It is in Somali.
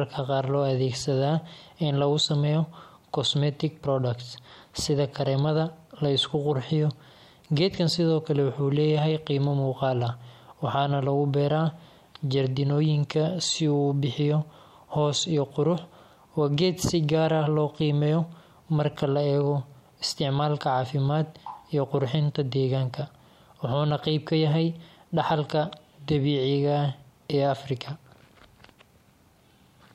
qaar loo adeegsadaa in laga sameeyo cosmetic products .geedkaan wuxuu sidoo kale leeyahay qiimo macquul ah waxaana lagu beera jardinnoyinka si uu ubixyo hoos iyo qurux , wa geed si gaar loo qiimyo wuxuuna qeyb ka yahay dhaxalka Arfica.